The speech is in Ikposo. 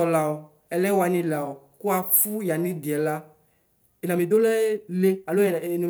lao ɛlɛ wanɩ lao kʋ afʋ yanɩdɩɛ la ɛna medolele alo